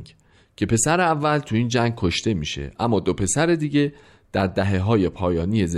که پسر اول تو این جنگ کشته میشه اما دو پسر دیگه در دهه های پایانی